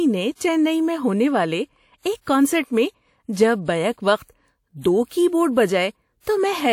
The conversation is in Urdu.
نے چنئی میں ہونے والے ایک کنسرٹ میں جب بیک وقت دو کی بورڈ بجائے تو میں